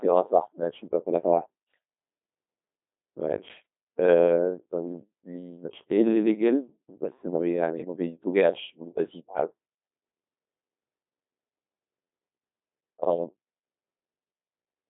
أه صح ماشي يبقى تلاتة واحد ماشي آه طيب دي ماشي إيه اللي ليه جلد بس ما بي يعني ما بيتوجعش ما بيحسش بحاجة أه